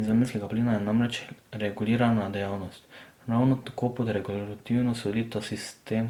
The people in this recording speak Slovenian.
zemeljskega plina je namreč regulirana dejavnost, ravno tako pod regulativo sodita sistemska